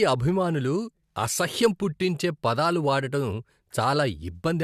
అభిమానులు అసహ్యం పుట్టించే పదాలు వాడటం చాలా ఇబ్బంది